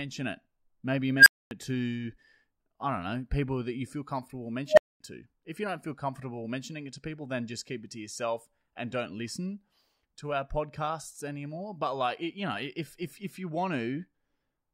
mention it. Maybe it to I don't know, people that you feel comfortable mentioning it to. If you don't feel comfortable mentioning it to people, then just keep it to yourself and don't listen to our podcasts anymore. But like, you know, if if if you want to